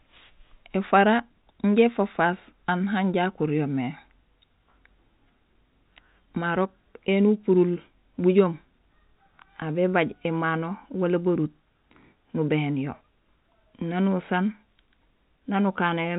Ēfara inja éfafaas aan hanja akuryo mé, marok éni upurul bujoom, aw bébay émano wala barut nubéhéén yo, nanusaan naan ukanéyomé,